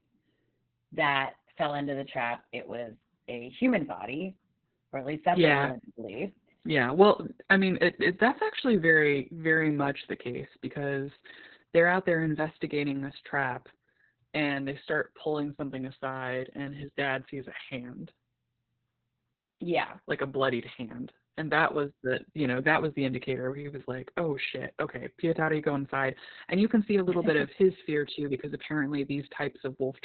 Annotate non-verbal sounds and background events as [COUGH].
that fell into the trap. It was a human body, or at least that's yeah. what I believe. Yeah. Well, I mean, it, it, that's actually very, very much the case because they're out there investigating this trap and they start pulling something aside, and his dad sees a hand. Yeah. Like a bloodied hand and that was the you know that was the indicator where he was like oh shit okay pietari go inside and you can see a little bit [LAUGHS] of his fear too because apparently these types of wolf